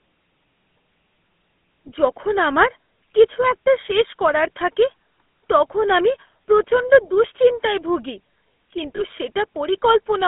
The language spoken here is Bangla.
যখন আমার কিছু একটা শেষ করার থাকে তখন আমি প্রচণ্ড দুশ্চিন্তায় ভুগি কিন্তু সেটা পরিকল্পনা